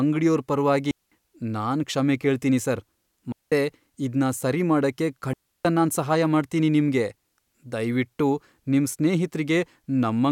ನಮ್ಮಂಗ್ಡಿಯೋರ್ ಪರವಾಗಿ ನಾನ್ ಕ್ಷಮೆ ಕೇಳ್ತೀನಿ ಸರ್, ಮತ್ತೆ ಇದ್ನ ಸರಿ ಮಾಡಕ್ಕೆ ನಾನ್ ಸಹಾಯ ಮಾಡ್ತೀನಿ ನಿಮ್ಗೆ. ದಯ್ವಿಟ್ಟು ನಿಮ್ ಸ್ನೇಹಿತ್ರಿಗೆ